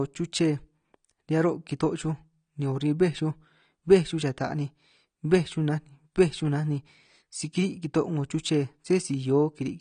chuche hia ro' kitoo' xuj ni urin bbéj xuj xata bbéj xuj nanj bbéj xuj nanj ni si kiri' kitoo' 'ngo chuche, se si hio kiri'